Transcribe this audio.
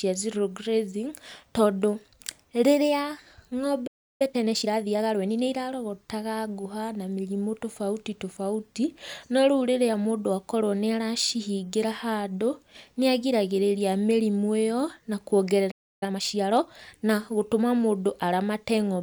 cia zero grazing tondũ rĩrĩa ng'ombe tene cirathiaga rweni nĩirarogotaga ngũha na mĩrimũ tobauti tobauti no rĩũ rĩrĩa mũndũ akorwo nĩ aracihingĩra handũ nĩagiragĩrĩria mĩrimũ ĩyo na kũongerera maciaro na gũtũma mũndũ aramate ng'ombe